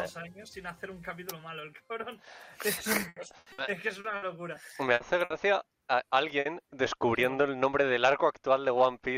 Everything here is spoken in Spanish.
eh. dos años sin hacer un capítulo malo, el cabrón. Es, que es una locura. Me hace gracia alguien descubriendo el nombre del arco actual de One Piece.